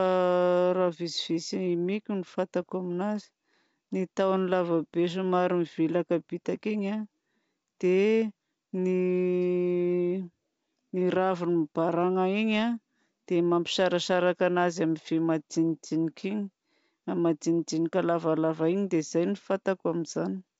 raha vitsivitsy miky no fantako amignazy ny tahony lavabe somary mivilaka bitaka igny dia ny raviny mibaràgna iny mampisarasaraka anazy amin'ny vy madinidika igny madinidinika lavalava igny. Dia izay no fantako amin'izany.